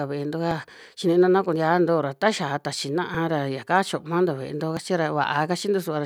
ve'ento'ka, chininu na kuntia ntoo ra taxia tachi naá ra yiaka chomanto ve'ento kachira, va'a kachintu suba ra